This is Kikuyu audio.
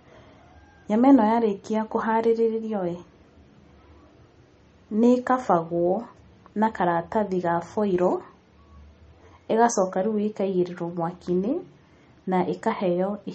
nyama ĩno yarĩkia kũhaarĩrĩrio ĩĩ nĩ cover gwo na karatathi ga foil, ĩgacoka rĩu ĩkaigĩrĩrwo mwaki-inĩ na ĩkaheo